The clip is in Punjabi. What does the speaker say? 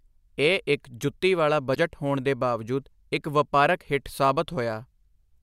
ਇਹ ਇੱਕ ਜੁੱਤੀ ਵਾਲਾ ਬਜਟ ਹੋਣ ਦੇ ਬਾਵਜੂਦ ਇੱਕ ਵਪਾਰਕ ਹਿੱਟ ਸਾਬਤ ਹੋਇਆ।